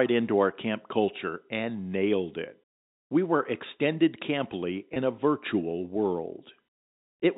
into our camp culture and nailed it. We were extended camply in a virtual world. It